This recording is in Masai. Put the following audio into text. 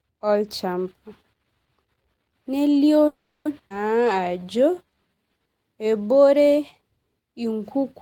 olchamba nelioo naa ajo ebore inkukunik